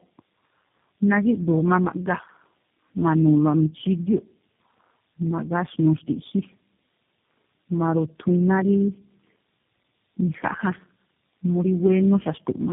nagíꞌdu̱ má ma̱ꞌgá, ma̱nu̱u̱lo michídiúꞌ, ma̱gá áxnu̱u̱ xtiꞌjí, ma̱ru̱thu iná rí nijráꞌján, mu rí wénú xaxtu̱ꞌ